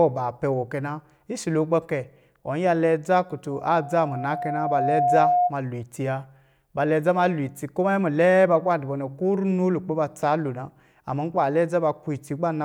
wɔ baa pɛ wɔ kɛ na. Isi lo kpɛ kɛ, ɔ iya lɛ dza kutun adza muna kɛ na, ba lɛ dza ma loo itsi wa. Ba lɛ dza ma loo itsi ko manyi mu lɛɛ ba kuba du bɔ nɛ, ko runo lukpɛ ba tsa loo na, amma kuba lɛ adza ku itsi kuba na